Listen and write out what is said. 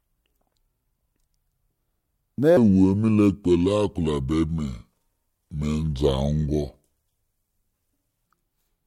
me wo me kpolo wop bibmo me za angho